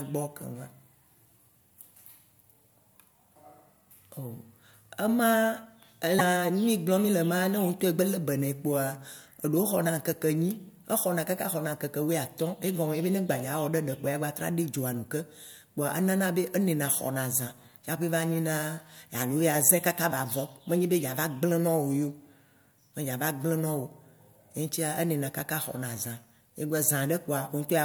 egbɔ ye Kema. O ema gblɔ mì le ma, ne wò ŋtɔ egbe le be nɛ kpoa, eɖewo xɔna ŋkeke enyi, exɔna kaka xɔna ŋkeke wuiatɔ̃, egɔme ye nye be, ne gba dza wɔ ɖeɖe kpoa ya gba trɔ ɖe dzoa nu ke. Kpoa enana be enene xɔna zã tsaƒe va nyi na alo ya zãe kaka ba vɔ. Menye be ya va gble nɔwo ye o, me ya va gble ne o. Ye ŋtia, enɔnɛ kaka xɔna azã, zã ɖe kpoa, wo ŋtɔ